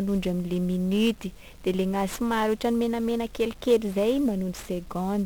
manondro am'le minuty. De le gnazy somary ohatran’ny menamena kelikely zay, manondro seconde.